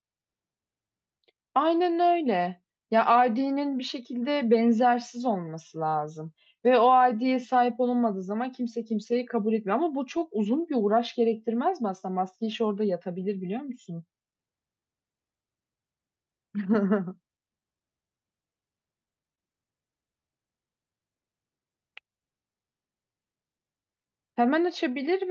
Aynen öyle. Ya ID'nin bir şekilde benzersiz olması lazım. Ve o ID'ye sahip olunmadığı zaman kimse kimseyi kabul etmiyor. Ama bu çok uzun bir uğraş gerektirmez mi aslında? Maske işi orada yatabilir biliyor musun? Hemen açabilir